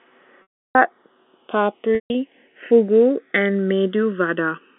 Chaat Papri Fugu and Medu Vada